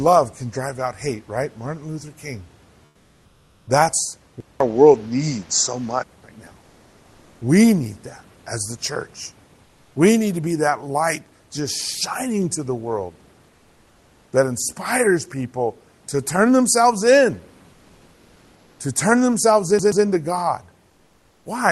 love can drive out hate, right? Martin Luther King. That's what our world needs so much right now. We need that as the church. We need to be that light just shining to the world that inspires people to turn themselves in, to turn themselves into God. Why?